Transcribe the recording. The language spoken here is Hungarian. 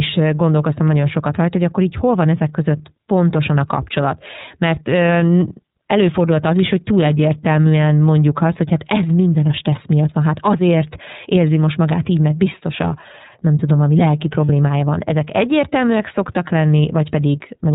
is gondolkoztam nagyon sokat rajta, hogy akkor így hol van ezek között pontosan a kapcsolat. Mert előfordulhat az is, hogy túl egyértelműen mondjuk azt, hogy hát ez minden a stressz miatt van, hát azért érzi most magát így, mert biztos a, nem tudom, ami lelki problémája van. Ezek egyértelműek szoktak lenni, vagy pedig nagyon